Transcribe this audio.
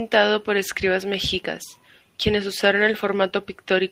pintado por escribas mexicas, quienes usaron el formato pictórico